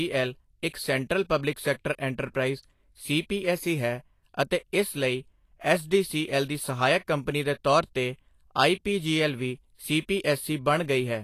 ਇੱਕ central public sector enterprise CPSE ਹੈ ਅਤੇ ਇਸ ਲਈ ਐੱਸਡੀਸੀਐੱਲ ਦੀ ਸਹਾਇਕ ਕੰਪਨੀ ਦੇ ਤੌਰ ਤੇ ਆਈਪੀਜੀਐੱਲ ਵੀ ਸੀਪੀਐੱਸਈ ਬਣ ਗਈ ਹੈ।